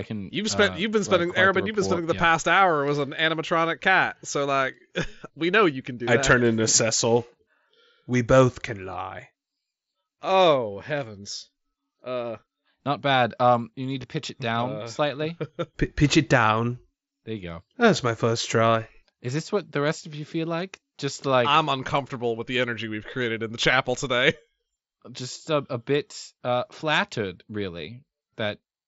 can. You've spent. Uh, you've been spending. Like, Aaron, you've been spending the yeah. past hour was an animatronic cat. So like, we know you can do. I that. turn into Cecil. We both can lie. Oh heavens! Uh, not bad. Um, you need to pitch it down uh, slightly. P- pitch it down. There you go. That's my first try. Is this what the rest of you feel like? Just like I'm uncomfortable with the energy we've created in the chapel today. Just a, a bit uh, flattered, really, that